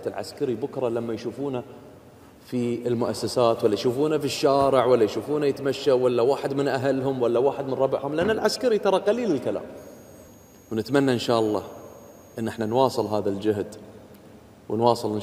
العسكري بكرة لما يشوفونه في المؤسسات ولا يشوفونه في الشارع ولا يشوفونه يتمشى ولا واحد من أهلهم ولا واحد من ربعهم لأن العسكري ترى قليل الكلام ونتمنى إن شاء الله أن احنا نواصل هذا الجهد ونواصل إن